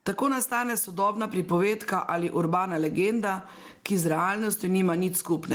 Tako nastane sodobna pripovedka ali urbana legenda, ki z realnostjo nima nič skupnega.